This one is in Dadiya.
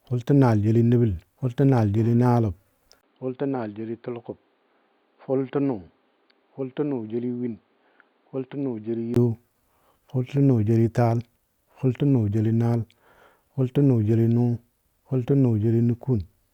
fʊltənaal jeli nəbəl, fʊltənaal jeli naləb, fʊltənaal jeli tʊlkʊb, fʊltənʊ, fʊltənʊ jeli win, fʊltənʊ jeli yo, fʊltənʊ jeli taal, fʊltənʊ jeli naal, fʊltənʊ jeli nʊ, fʊltənʊ jeli nʊkʊn,